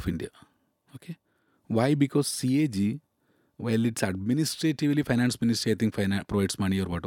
of India. Okay, why? Because CAG, while it's administratively Finance Ministry, I think finance, provides money or whatever,